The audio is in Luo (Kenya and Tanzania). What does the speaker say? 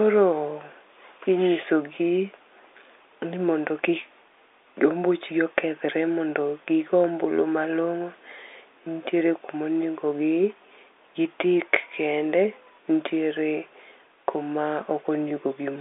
koro inyisogi ni mondo kik ombuchi kethre mondo gi go ombulo malongo' nitiere kuna onigo gi tick kende nitiere kuma okonego